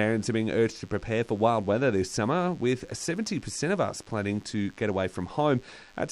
Canberrans are being urged to prepare for wild weather this summer, with 70% of us planning to get away from home. That's